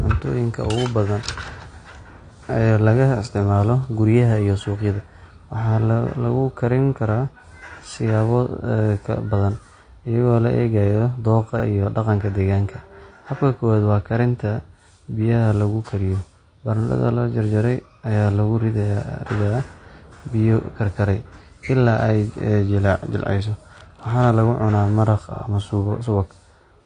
cuntooyinka ugu badan ee laga isticmaalo guryaha iyo suuqyada, waxaana lagu karin karaa siyaabo badan, iyadoo loo eegayo dookha iyo dhaqanka deegaanka. Habka koowaad waa karinta biyaha lagu kariyo – baradhada la jarjaray ayaa lagu ridaa biyo karkaraya ilaa ay jilcayso, waxaana lagu cunaa maraq ama subag.